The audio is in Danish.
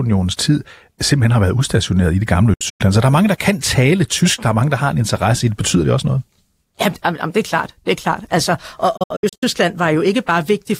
tid, simpelthen har været udstationeret i det gamle Østtyskland. Så der er mange, der kan tale tysk, der er mange, der har en interesse i det. Betyder det også noget? Jamen, jamen, det er klart, det er klart. Altså, og, og, og Østtyskland var jo ikke bare vigtigt